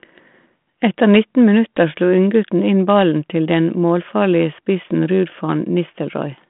Etter 19 minutter slo unggutten inn ballen til den målfarlige spissen Ruud van Nistelrooy.